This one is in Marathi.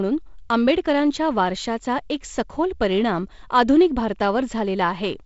म्हणून आंबेडकरांच्या वारशाचा एक सखोल परिणाम आधुनिक भारतावर झालेला आहे.